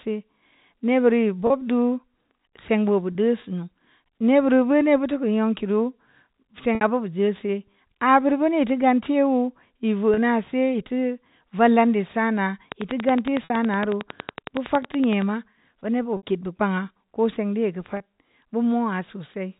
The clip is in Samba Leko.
see neburi bob duu, seng boo bu deungsunu, nebiro beuneu bu fu keu nyonkiro seng abu beu zeusee, abura beu neu buteu gante wuu i veunaa see i teu vallande saana i teu gante saana roo bu fak teu nyama veneb co ked bu kpangna ko sengu du geu pad bu mo’a sosai.